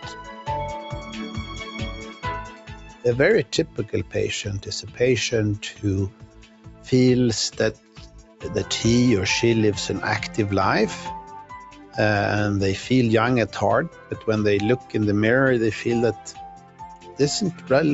A very typical patient is a patient who feels that, that he or she lives an active life and they feel young at heart, but when they look in the mirror, they feel that doesn't